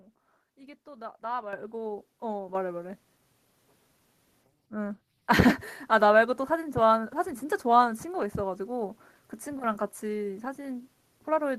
이게 또 나 나 말고 어 말해 말해. 응. 아, 나 말고 또 사진 좋아하는, 사진 진짜 좋아하는 친구가 있어가지고, 그 친구랑 같이 사진 폴라로이드로